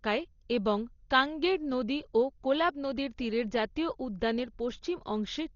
এলাকায় এবং কাঙ্গের নদী ও কোলাব নদীর তীরের জাতীয় উদ্যানের পশ্চিম অংশে